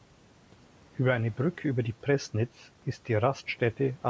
Über eine Brücke über die Preßnitz ist die Raststätte